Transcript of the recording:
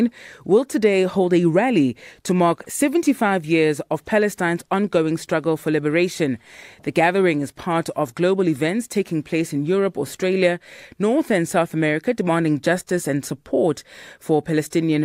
will today hold a rally to mark 75 years of Palestine's ongoing struggle for liberation. The gathering is part of global events taking place in Europe, Australia, North and South America demanding justice and support for Palestinian